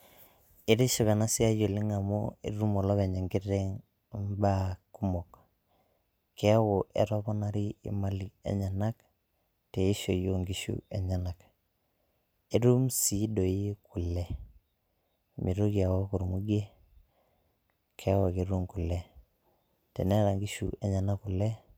etiship ena siai oleng amu etum olopeny enkiteng imbaa kumok keeku etoponari imali enyenak teishoi onkishu enyenak itum sii doi kule mitoki awok ormugie keeku ketum kule teneeta nkishu enyenak kule